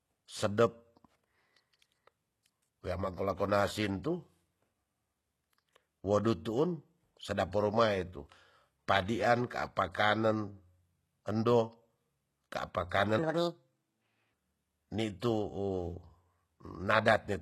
sedep wea ma gola gonasin tu wo dutun sedap o rumae tu padian kapa kanen endo kapa kanen wo ni nitu u nadat de